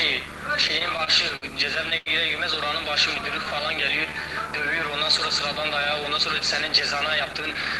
şey şeyin başı cezaevine girer girmez oranın başı müdürü falan geliyor. Dövüyor ondan sonra sıradan dayağı ondan sonra senin cezana yaptığın